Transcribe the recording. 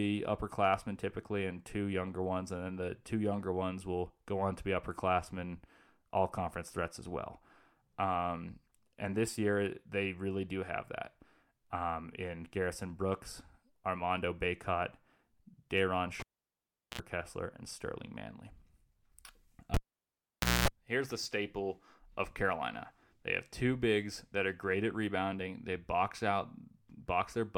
be upperclassmen typically, and two younger ones, and then the two younger ones will go on to be upperclassmen, all conference threats as well. Um, and this year, they really do have that um, in Garrison Brooks, Armando Bacot, Day'Ron Kessler, and Sterling Manley. here's the staple of Carolina. They have two bigs that are great at rebounding. They box out, box their